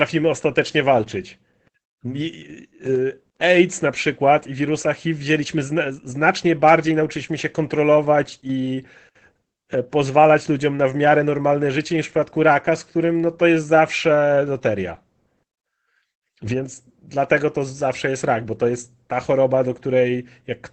potrafimy ostatecznie walczyć. Y, AIDS na przykład i wirusa HIV wzięliśmy znacznie bardziej, nauczyliśmy się kontrolować i e, pozwalać ludziom na w miarę normalne życie niż w przypadku raka, z którym no to jest zawsze loteria. Więc dlatego to zawsze jest rak, bo to jest ta choroba, do której jak